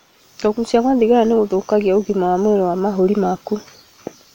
Kũgucia gwa thigara nĩgũthũkagia ũgima wa mwĩrĩ wa mahũri maku